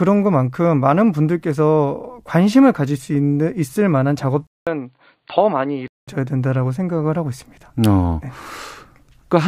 그런 것만큼 많은 분들께서 관심을 가질 수 있는, 있을 만한 작업들은 더 많이 이루어져야 된다라고 생각을 하고 있습니다. 어. 네. 그러니까